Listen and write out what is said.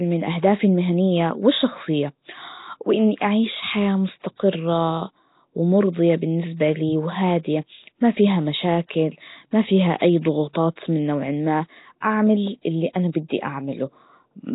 من أهدافي المهني والشخصية, وإني أعيش حياة مستقرة, ومرضية بالنسبة لي وهادية, ما فيها مشاكل, ما فيه أي ضغوطات من نوع ما, أعمل اللي أنا بدي أعمله,